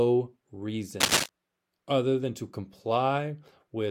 no reason other than to comply with